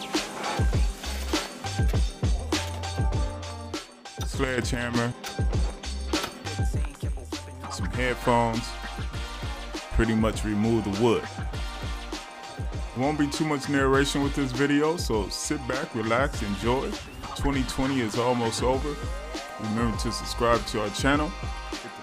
Sledgehammer, some headphones, pretty much remove the wood. Won't be too much narration with this video, so sit back, relax, enjoy. 2020 is almost over. Remember to subscribe to our channel, hit